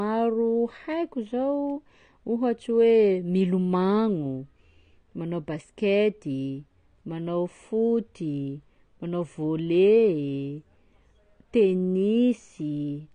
maro haiko zao: ohatsy hoe milomagno, manao baskety, manao foty, manao volley e, tenisy.